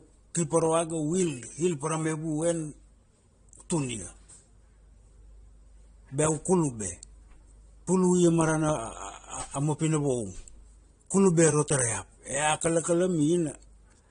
kip pa ra oaga, u il, il pa ram evu en, tunia. ba u kulube. puluia ma rana mapina voum, kulube aro tara iap. ea a kalakalaamina